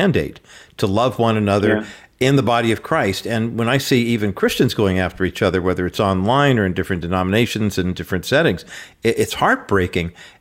mandate to love one another yeah. in the body of Christ. And when I see even Christians going after each other, whether it's online or in different denominations and different settings, it's heartbreaking.